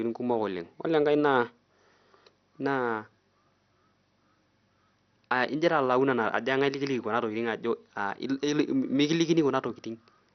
tokiting kumok oleng olenkae naa naa uh injir alau ajo eng'ae likiliki kuna tokiting ajo uh mikilikini kuna tokiting